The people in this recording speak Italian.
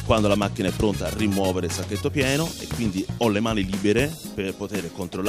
quando la macchina è pronta a rimuovere il sacchetto pieno e quindi ho le mani libere per poter controllare